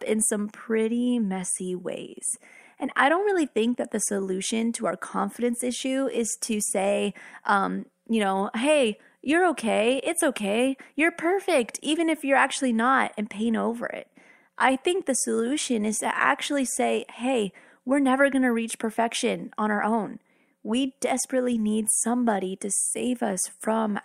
in some pretty messy ways. And I don't really think that the solution to our confidence issue is to say, um, you know, hey, you're okay. It's okay. You're perfect, even if you're actually not, and paint over it. I think the solution is to actually say, hey, we're never going to reach perfection on our own. We desperately need somebody to save us from